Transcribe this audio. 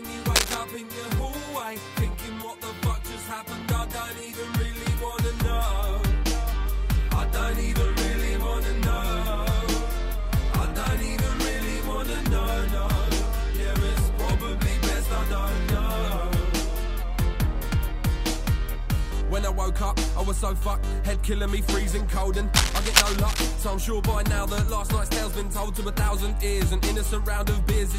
you wake up in your hallway. Thinking what the fuck just happened, I don't even really wanna know. so fucked. Head killing me, freezing cold, and I get no luck. So I'm sure by now that last night's tale's been told to a thousand ears. An innocent round of beers